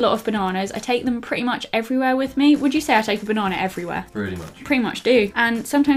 lot of bananas. I take them pretty much everywhere with me. Would you say I take a banana everywhere? Pretty much. Pretty much do. And sometimes